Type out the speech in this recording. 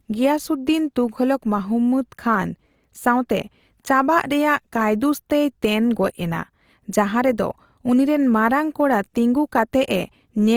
ᱜᱤᱭᱟᱥᱩᱰᱰᱤᱱ ᱛᱩᱜᱷᱞᱠ ᱢᱟᱦᱢᱩᱫ ᱠᱷᱟᱱᱼ ᱥᱟᱣᱛᱮ ᱪᱟᱵᱟᱜ ᱨᱮᱭᱟᱜ ᱠᱟᱹᱭᱫᱩᱥ ᱛᱮᱭ ᱛᱮᱱ ᱜᱚᱭ ᱮᱱᱟ, ᱡᱟᱦᱟᱨᱮ ᱫᱚ ᱩᱱᱤᱨᱮᱱ ᱢᱟᱨᱟᱝ ᱠᱚᱲᱟ ᱛᱮᱸᱜᱩ ᱠᱟᱛᱮᱜ ᱮ ᱧᱮᱞ